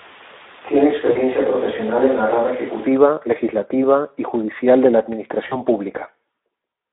Tiene experiencia profesional en la Rama Ejecutiva, Legislativa y Judicial de la Administración Pública.